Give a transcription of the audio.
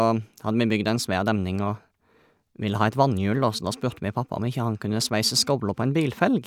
hadde vi bygd en svær demning og ville ha et vannhjul, da, så da spurte vi pappa om ikke han kunne sveise skovler på en bilfelg.